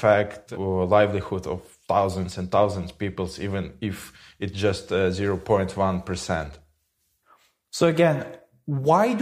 affect uh, livelihood of thousands and thousands of people, even if it's just 0.1%. Uh, so again, why do